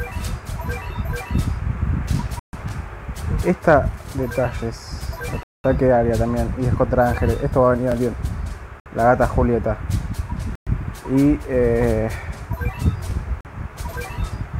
Esta, detalles. Ataque de área también. Y es contra ángeles. Esto va a venir bien la gata Julieta. Y eh,